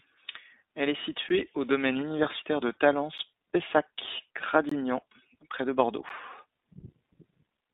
Elle est située au domaine universitaire de Talence Pessac Gradignan, près de Bordeaux.